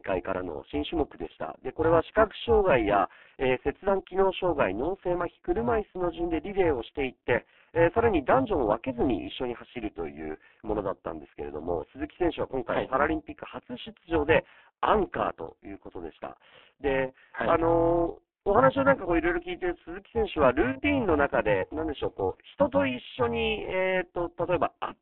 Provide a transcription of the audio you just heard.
会からの新種目でしたでこれは視覚障害や、えー、切断機能障害脳性麻痺車椅子の順でリレーをしていって、えー、さらに男女も分けずに一緒に走るというものだったんですけれども鈴木選手は今回パラリンピック初出場でアンカーということでした。で、はい、あのーお話をなんかこういろいろ聞いてる鈴木選手はルーティンの中で何でしょうこう人と一緒にえと例えばアッ